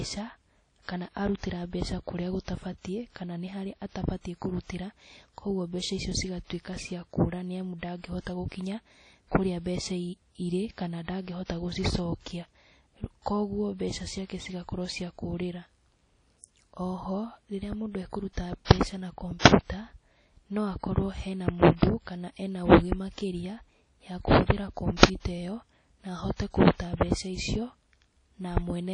mbeca, kana arutĩra mbeca kũrĩa gũtabatiĩ, kana nĩ harĩ atabatiĩ kũrutĩra. Kũguo mbeca icio cigatuĩka cia kũũra, nĩ amu ndangĩhota gũkinya, kũrĩa mbeca irĩ, kana ndangĩhota gũcicokia. Koguo, mbeca ciake cigakorwo cia kũũrĩra. Oho, rĩrĩamũndũ ekũruta mbeca na kompiuta, no akorwo hena mũndũ, kana ena ũũgĩ makĩria, ya kũhũthĩra kompiuta ĩyo, na ahote kũruta mbeca icio, na mwene